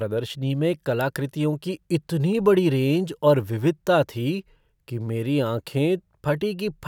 प्रदर्शनी में कलाकृतियों की इतनी बड़ी रेंज और विविधता थी कि मेरी तो आंखें फटी की